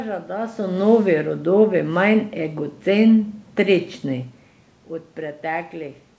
da so novi rodovi manj egocentrični od preteklih.